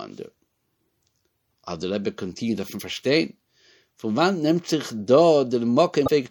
wonder? Aber der Rebbe continued to verstehen. Von wann nimmt sich da der Mokim lesofik